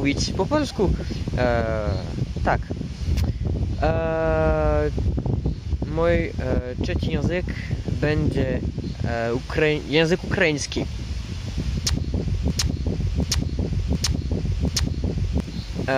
mówić po polsku tak mój trzeci język będzie Ukrai język ukraiński